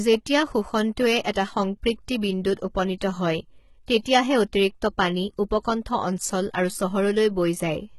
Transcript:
যেতিয়া শোষণটোৱে এটা সংপৃক্তি বিন্দুত উপনীত হয় তেতিয়াহে অতিৰিক্ত পানী উপকণ্ঠ অঞ্চল আৰু চহৰলৈ বৈ যায়।